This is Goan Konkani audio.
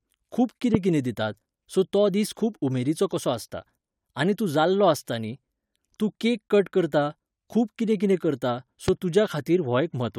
खूब कितें कितें दितात, सो तो दीस खूब उमेदीचो कसो आसता. आनी तूं जाल्लो आसता न्ही? तूं कॅक कट करता, खूब कितें कितें करता सो तुज्या खातीर हो एक